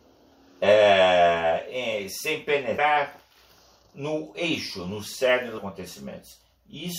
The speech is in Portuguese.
sem penetrar no eixo, no cerne dos acontecimentos. Isso